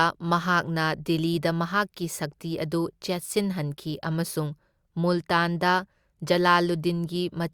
ꯃꯍꯥꯛꯅ ꯗꯤꯜꯂꯤꯗ ꯃꯍꯥꯛꯀꯤ ꯁꯛꯇꯤ ꯑꯗꯨ ꯆꯦꯠꯁꯤꯜꯍꯟꯈꯤ ꯑꯃꯁꯨꯡ ꯃꯨꯜꯇꯥꯟꯗ ꯖꯂꯥꯂꯨꯗꯗꯤꯟꯒꯤ